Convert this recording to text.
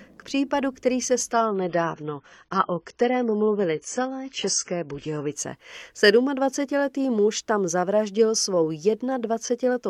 případu, který se stal nedávno a o kterém mluvili celé České Budějovice. 27-letý muž tam zavraždil svou 21-letou